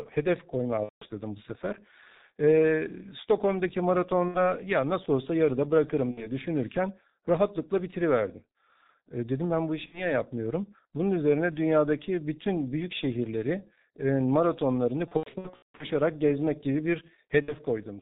hedef koymaya başladım bu sefer. E, Stockholm'daki maratonda ya nasıl olsa yarıda bırakırım düşünürken rahatlıkla bitiriverdim. E, dedim ben bu işi yapmıyorum? Bunun üzerine dünyadaki bütün büyük şehirleri e, maratonlarını koşmak ve koşarak gezmek gibi bir hedef koydum